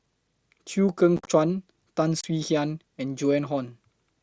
Chew Kheng Chuan Tan Swie Hian and Joan Hon